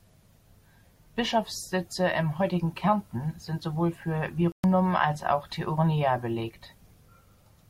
Bischofssitze im heutigen Kärnten sind sowohl für Virunum als auch Teurnia belegt.